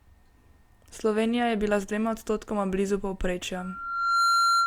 Slovenija je bila z dvema odstotkoma blizu povprečja.